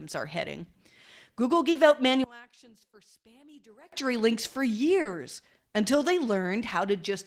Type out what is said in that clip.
are heading. Google gave out manual actions for spammy directory links for years until they learned how to just